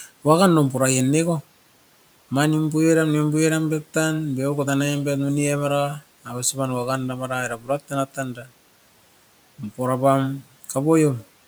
wakan num purain neko omain nimpuiran nimpuiran datan bioko tanen bio no ni avera, awasi wanuaban da mara era burak danga tanda. Apuara pan kavoion,